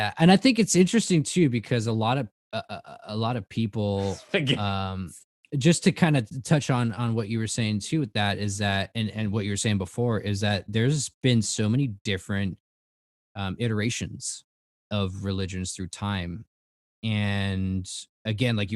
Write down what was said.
and I think it's interesting too because a lot of a, a, a lot of people, um, just to kind of touch on on what you were saying too with that is that and and what you were saying before is that there's been so many different um, iterations of religions through time and again like you